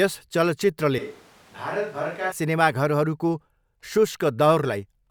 यस चलचित्रले भारतभरका सिनेमाघरहरूको 'शुष्क दौर' लाई